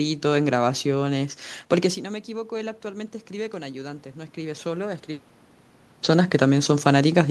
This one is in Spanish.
escrito en grabaciones, porque si no me equivoco, él actualmente escribe con ayudantes, no escribe solo, escribe personas que también son fanáticas